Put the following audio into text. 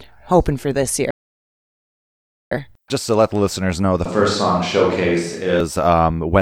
hoping for this year. Just to let the listeners know, the first song showcase is um,